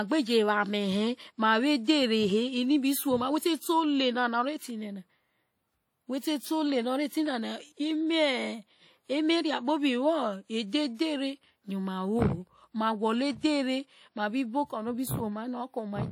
ve edhere he ene ibi wo edhere he eno ibi su omai wo te te oleh no oro etena na emera kpobi wo edhere rie yo ma wo ho